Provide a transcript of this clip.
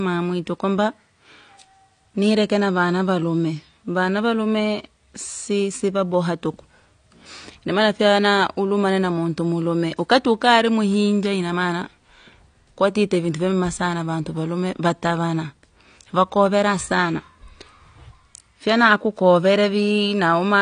wama wamito kwamba, nireke na vana valume. vana valume si- sivaboha tuku, inamana fana ulumane na mntu mulume wakati ukari muhinja inamana, kwatete vintu vyamema sana vantu valume vatavana, vakovera sana, fana akukovere vii nawewe